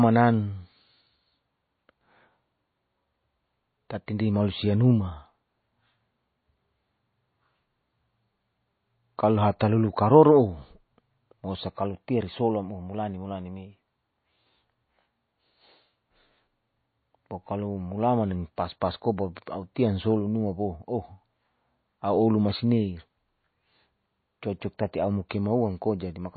nan tatindi mausia numa kalo hata lulu karoro oh mosakalo piare solam oh mulani mulani me pokalo mulaman pas-pas ko baru a'u tian solo nua boh a'u alu masi nesir cocop tati a'u me kemauan ko jadi makanya